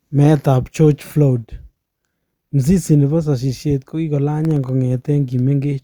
Met ap George floyd:mzizi nepo sasisiet kokikolayn kongeten kimengech